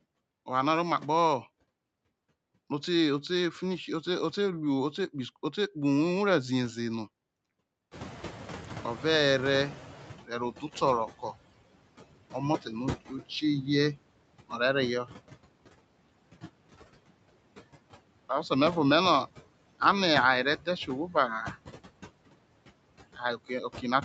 owareno a ro mu akpo ho ho ote finish ote kpoho uwor ewuhre zine zena ove here ero dhe oto reke omote no okiehie no ore reho ose me vue ome no ano ayere dhe sio ohwo ba ha oke natete